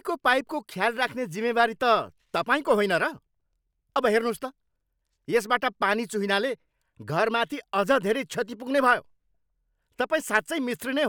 पाइपको ख्याल राख्ने जिम्मेवारी त तपाईँको होइन र? अब हेर्नुहोस् त, यसबाट पानी चुहिनाले घरमाथि अझ धेरै क्षति पुग्ने भयो! तपाईँ साँच्चै मिस्त्री नै